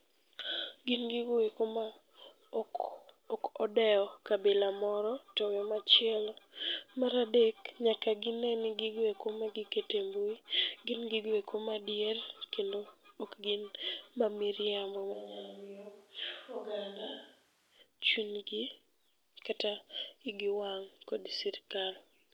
gin gigoeko ma ok odewo kabila moro towe machielo. Maradek, nyaka gine ni gigeko magikete mbui gin gigoeko madier kendo ok gin mamiriambo manyalo miyo oganda chunygi kata igi wang' kod sirikal.